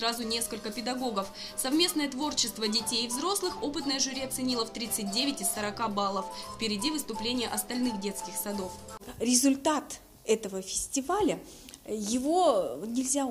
сразу несколько педагогов. Совместное творчество детей и взрослых опытное жюри оценило в 39 из 40 баллов. Впереди выступление остальных детских садов. Результат этого фестиваля его нельзя